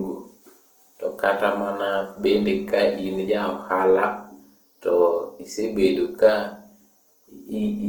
To kata mana bende ka in ja ohala to isebedo ka